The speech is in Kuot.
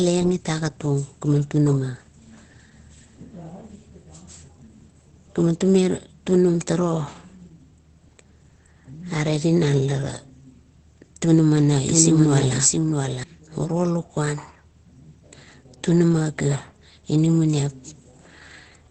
iang agat tunga gaman tunama. Garume tunum turuo, ara tinan la tunama na usingnualap, miro lukuan tinama ga namanip